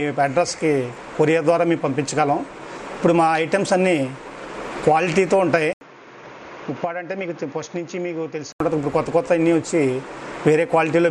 అడ్రస్కి కొరియర్ ద్వారా మేము పంపించగలం ఇప్పుడు మా ఐటమ్స్ అన్నీ క్వాలిటీతో ఉంటాయి ఉప్పాడంటే మీకు ఫస్ట్ నుంచి మీకు తెలిసి ఉంటుంది ఇప్పుడు కొత్త కొత్త అన్నీ వచ్చి వేరే క్వాలిటీలో